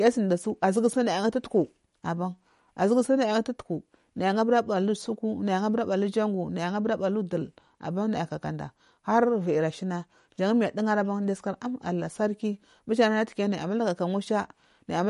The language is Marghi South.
kiya asinda tsu azu aban mai tsunaya gu tutuku abantsu nayagu tutuku azugu tsu naya bura bu alusuku abulujango abu ahi dul aban naya kakada harviri shin azan mai ndugari sukari allasarki bichinana naya muliri kaka musha nayamuliri